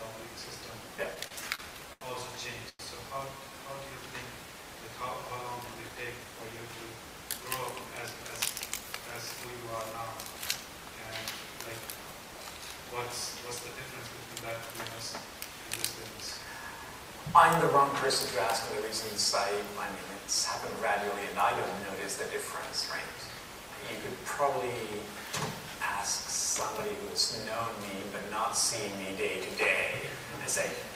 what's, what's the difference between that and this I'm the wrong person to ask for the reasons Say, I mean, it's happened gradually and I don't notice the difference, right? You could probably ask somebody who's known me but not seen me day to day and say,